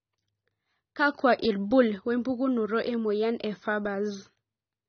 kakwa ilbul wempukunoto emoyian e farber's?